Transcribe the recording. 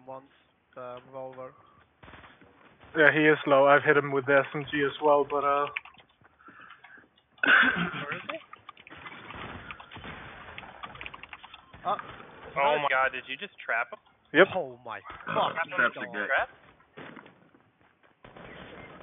once. The revolver. Yeah, he is low. I've hit him with the SMG as well, but uh. Where is he? Ah, oh, oh my god, did you just trap Yep. Oh my oh, fuck. Traps again. Traps?